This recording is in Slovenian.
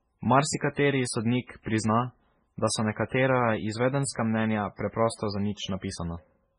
Marsikateri sodnik prizna, da so nekatera izvedenska mnenja preprosto zanič napisana.